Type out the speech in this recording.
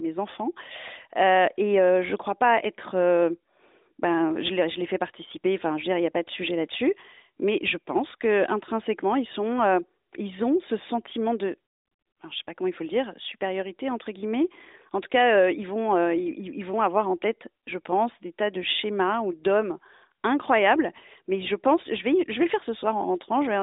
mes enfants. Euh, et euh, je crois pas être. ben, je, je les fais participer. Enfin, je veux dire, il n'y a pas de sujet là-dessus. Mais je pense que intrinsèquement, ils sont, ils ont ce sentiment de. je je sais pas comment il faut le dire, supériorité entre guillemets. En tout cas, ils vont, vont avoir en tête, je pense, des tas de schémas ou d'hommes incroyables. Mais je pense, je vais, je vais le faire ce soir en rentrant. Je vais leur